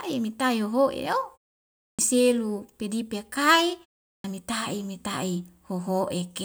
mitai hoho'e o miselu pedi pekai namita'i mita'i hoho'e